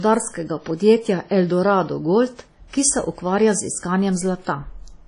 rudarskega podjetja Eldorado Gold, ki se ukvarja z iskanjem zlata.